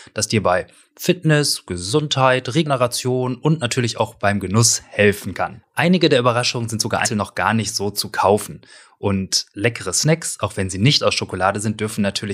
das dir bei Fitness, Gesundheit, Regeneration und natürlich auch beim Genuss helfen kann. Einige der Überraschungen sind sogar einzeln noch gar nicht so zu kaufen. Und leckere Snacks, auch wenn sie nicht aus Schokolade sind, dürfen natürlich